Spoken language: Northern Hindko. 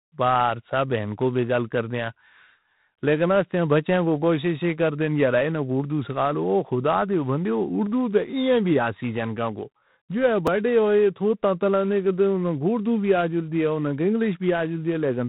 بار سب این کو بے گل کرتے ہیں۔ لیکن استے بچے ہیں کو کوشش کر دینا یار این اردو سکھا لو۔ اوہ خدا دے بندے وہ اردو تا این بھی آ سی جن کو جوہے بیٹھے ہوئے اتھو تا تلا نے کدے انہوں نے اردو بھی آ جودی ہے۔ انہوں نے گنجش بھی آ جودی ہے لیکن